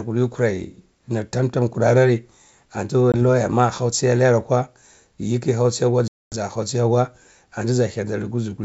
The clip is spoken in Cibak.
kurai nim kurari anitim loyar ma za hausi anayar akwa yiye ki hausi akwa, za hausi akwa anti za henta ni kuzugu